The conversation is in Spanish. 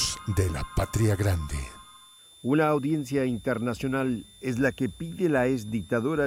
de la patria grande. Una audiencia internacional es la que pide la ex dictadora